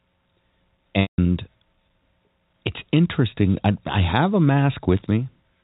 and it's interesting. I, I have a mask with me,